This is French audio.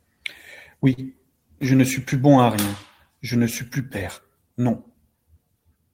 Oui, je ne suis plus bon à rien, je ne suis plus père ! non.